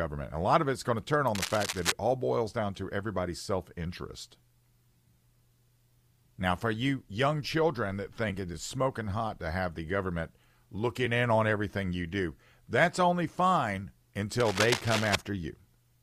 government. And a lot of it's going to turn on the fact that it all boils down to everybody's self interest. Now, for you young children that think it is smoking hot to have the government looking in on everything you do, that's only fine until they come after you.